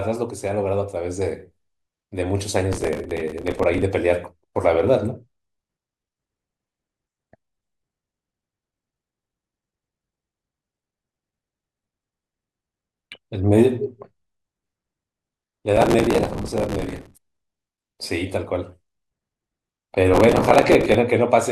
atrás lo que se ha logrado a través de, de muchos años de, de, de por ahí de pelear por la verdad, ¿no? El medio- la Edad Media, la famosa Edad Media. Sí, tal cual. Pero bueno, ojalá que, que no, que no